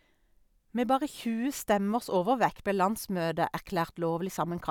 Med bare 20 stemmers overvekt ble landsmøtet erklært lovlig